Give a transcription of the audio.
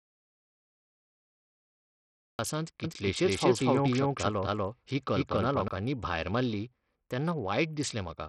इतिहासांत कितलेशेच फावटीं येवंक शकतालो ही कल्पना लोकांनी भायर मारली तेन्ना वायट दिसलें म्हाका.